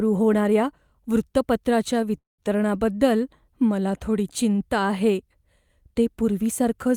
होणाऱ्या वृत्तपत्राच्या वितरणाबद्दल मला थोडी चिंता आहे. ते पूर्वीसारखंच